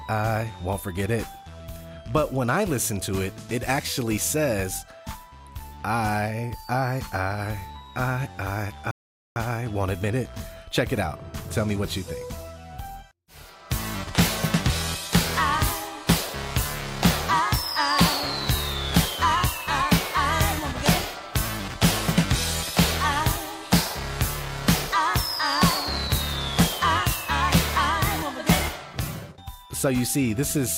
I, won't forget it. But when I listen to it, it actually says, I, I, I, I, I, I, won't admit it. Check it out. Tell me what you think. So you see, this is